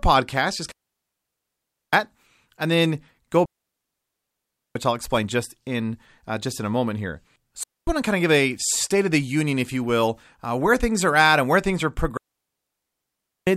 podcast, just at, and then go which I'll explain just in uh, just in a moment here. So want to kind of give a state of the union, if you will, uh, where things are at and where things are progressing.